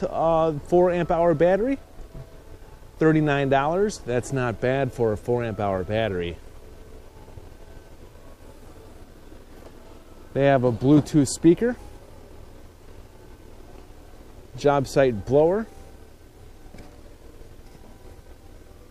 uh, 4 amp hour battery, $39. That's not bad for a 4 amp hour battery. They have a Bluetooth speaker, job site blower,